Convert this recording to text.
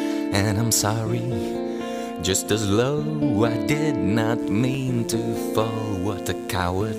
and I'm sorry. Just as low, I did not mean to fall. What a coward